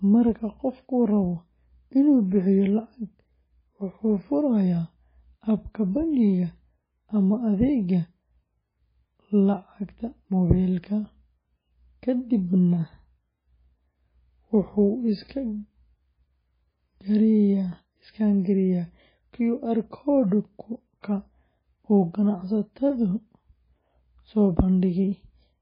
Marka qofku rabo inuu bixiyo lacag, wuxuu furayaa abka bangiga ama adeegga lacagta mobile-ka, kadibna wuxuu iskaan gareeyaa QR code-ka uu ganacsaduhu soo bandhigay.